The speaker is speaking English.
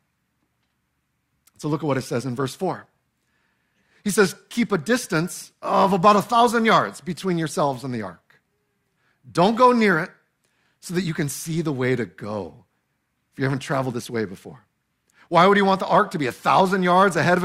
So look at what it says in verse 4. He says, Keep a distance of about a thousand yards between yourselves and the ark. Don't go near it so that you can see the way to go if you haven't traveled this way before. Why would he want the ark to be a thousand yards ahead of